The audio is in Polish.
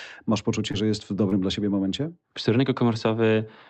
masz poczucie, że jest w dobrym dla siebie momencie? rynek e-commerce'owy